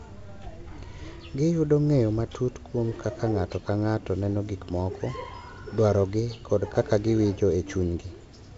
Giyudo ng’eyo matut kuom kaka ng’ato ka ng’ato neno gik moko, dwarogi, kod kaka giwinjo e chunygi.